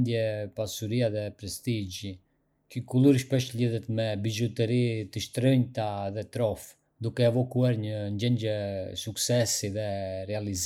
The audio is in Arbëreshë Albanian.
mendje pasuria dhe prestigji. Kjo kulur shpesh lidhet me bizhuteri të shtrenjta dhe trofe, duke evokuar një ndjenjë suksesi dhe realizimi.